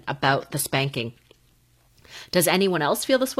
about the spanking. Does anyone else feel this